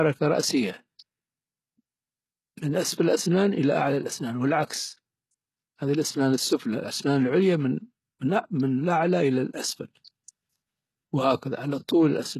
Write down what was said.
حركة رأسية، من أسفل االأسنان إلى أعلى الأسنان والعكس، هذي الأسنان السفلى، والأسنان العليا من من الأعلى إلى الأسفل. وهكذا على طول الأسنان.